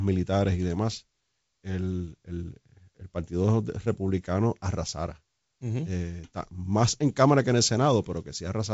militares y demás, el, Partido Republicano arrasara. está eh, más en Cámara que en el Senado, pero que sí arrasara.